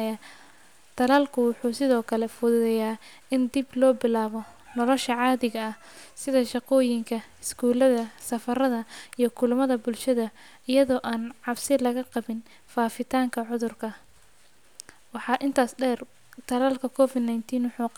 Tallaalku wuxuu sidoo kale fududeeyaa in dib loo bilaabo nolosha caadiga ah, sida shaqooyinka, iskuulada, safarada, iyo kulamada bulshada, iyadoo aan cabsi laga qabin faafitaanka cudurka. Waxaa intaas dheer, tallaalka COVID-19 wuxuu